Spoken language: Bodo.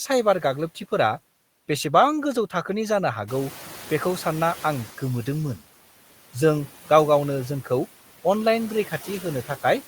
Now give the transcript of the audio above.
साइबार गाग्लोबथिफोरा बेसेबां गोजौ थाखोनि जानो हागौ बेखौ सानना आं गोमोदोंमोन। जों गाव गावनो जोंखौ अनलाइन रैखाथि होनो थाखाय